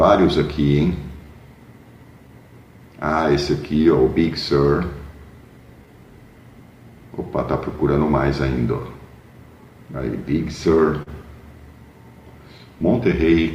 vários aqui, hein? Ah, esse aqui, ó, o Big Sur. Opa, tá procurando mais ainda, ó. Aí, Big Sur. Monterrey,